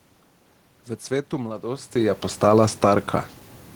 V cvetu mladosti je postala starka.